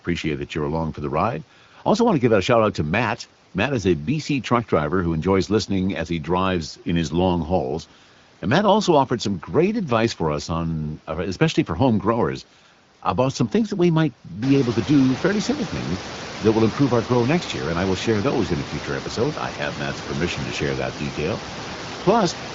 Appreciate that you're along for the ride. Also, want to give a shout out to Matt. Matt is a BC truck driver who enjoys listening as he drives in his long hauls. And Matt also offered some great advice for us on, uh, especially for home growers about some things that we might be able to do, fairly simple things, that will improve our grow next year, and I will share those in a future episode. I have Matt's permission to share that detail. Plus,